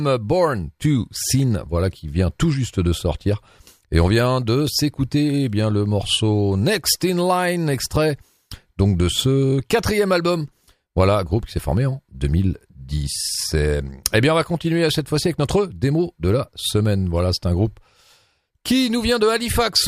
Born to Sin, voilà qui vient tout juste de sortir. Et on vient de s'écouter eh bien le morceau Next in Line, extrait donc de ce quatrième album. Voilà, groupe qui s'est formé en 2010. Eh bien, on va continuer à cette fois-ci avec notre démo de la semaine. Voilà, c'est un groupe qui nous vient de Halifax